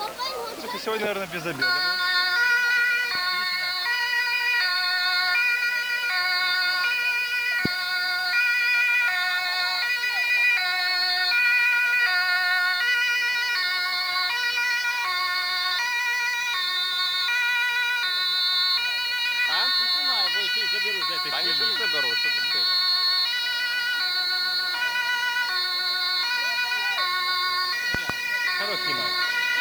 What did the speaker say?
Кстати, сегодня, наверное, без обеда. видео